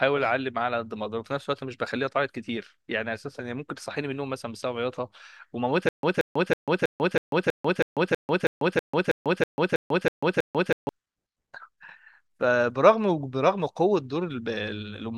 احاول اعلي معاه على قد ما اقدر وفي نفس الوقت مش بخليها تعيط كتير يعني اساسا هي ممكن تصحيني من النوم مثلا بسبب عياطها ومامتها فبرغم برغم قوه دور الب- الامهات